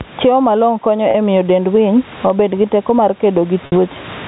Chiemo malong'o konyo e miyo dend winy obed gi teko mar kedo gi tuoche.